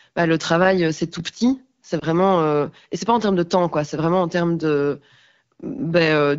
bah, le travail, c'est tout petit. C'est vraiment. et c'est pas en termes de temps, quoi. C'est vraiment en termes de. Ben,